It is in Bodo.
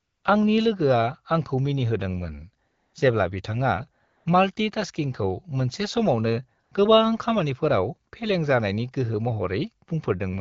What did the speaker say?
आंनि लोगोआ आंखौ मिनिहोदोंमोन जेब्ला बिथाङा माल्टि-टास्किंखौ मोनसे समावनो गोबां खामानिफोराव फेलें जानायनि गोहो महरै बुंफोरदोंमोन।